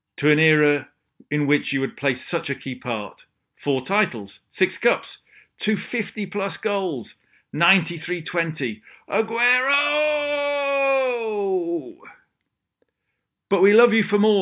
to an era in which you would play such a key part. Four titles, six cups, 250 plus goals, 93 20. Aguero! But we love you for more